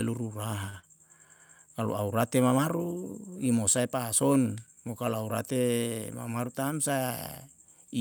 ruraha. kalu aurate mamaru i mosae pa'ason mo kalu aurate mamaru tamsa i